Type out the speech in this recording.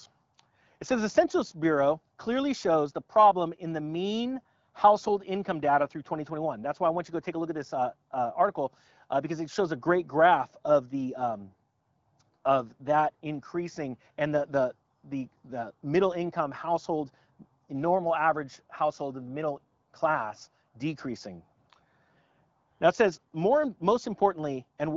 It says the Census Bureau clearly shows the problem in the mean household income data through 2021. That's why I want you to go take a look at this uh, uh, article uh, because it shows a great graph of the um, of that increasing and the the the, the middle income household, normal average household, and middle class decreasing. Now it says, more, most importantly, and